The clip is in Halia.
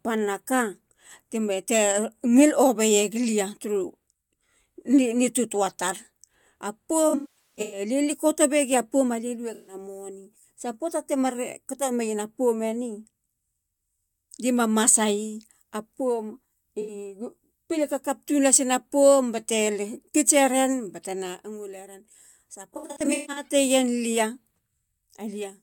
pana ka. te ngil ova yeg lia turu nitoatoa tar. a poum. a lie likoto begia poum. alie luegena money. sa poata te markato meyena poum eni. li mamasayi. a poum i pile kakap tun lasina poum bate kitseren. batena nguleren. sa poata timi hateyenlia. alia.